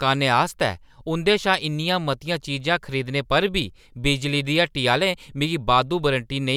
मकानै आस्तै उं'दे शा इन्नियां मतियां चीजां खरदीने पर बी बिजली दी हट्टी आह्‌ले मिगी बाद्धू वारंटी